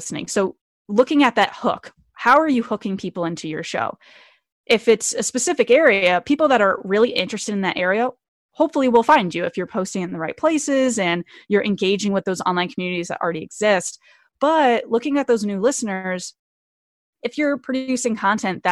listening. So looking at that hook, how are you hooking people into your show? If it's a specific area, people that are really interested in that area hopefully will find you if you're posting in the right places and you're engaging with those online communities that already exist. But looking at those new listeners, if you're producing content that